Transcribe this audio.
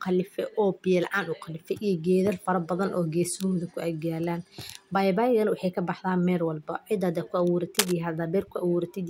qalife oo biyo laan ah iyo gedo badan oo agtoda kuyalan . Paipaiga waxey kabaxda mel walbo hadad cida ku aburatid, berta